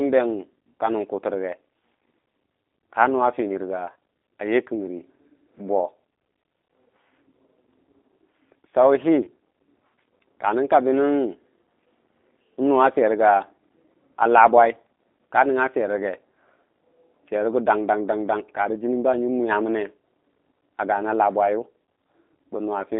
rəge ka nuwe fini rəga yai kəngər boo tsauni kanən nuwa swer rəga labwa dang dang karə jənni banghanjim mwiyaməne gana labwa bə nuwa